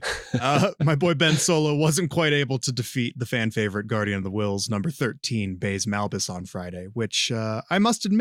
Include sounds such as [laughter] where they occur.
[laughs] Uh, my boy Ben Solo wasn't quite able to defeat the fan favorite Guardian of the Whills number 13, Baze Malbus, on Friday, which uh, I must admit